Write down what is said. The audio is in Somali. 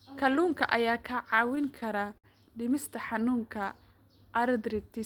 Kalluunka ayaa kaa caawin kara dhimista xanuunka arthritis-ka.